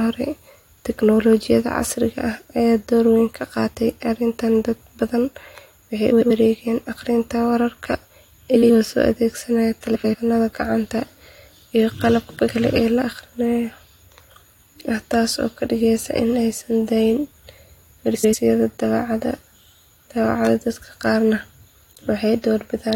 hore tiknoolajiyada casriga ah ayaa door weyn ka qaadatay arrintan dad badan waxay u wareegeen akhrinta wararka iyaga oo adeegsanaya taleefannada gacanta iyo qalabka kale ee elektaroonigga ah taasoo ka dhigaysa in aysan daneyn wargeysyada daabacan dadka qaarna waxay doorbidaan